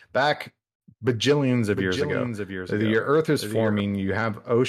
back bajillions of years ago. Your Earth is forming, you have oceans